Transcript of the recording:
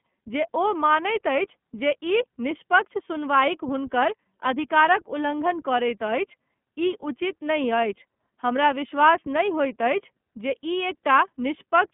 जे ओ मानैत अछि जे ई निष्पक्ष सुनवाइक हुनकर अधिकारक उल्लङ्घन करैत अछि, 'ई उचित नहि अछि। हमरा विश्वास नहि होइत अछि जे ई एकटा निष्पक्ष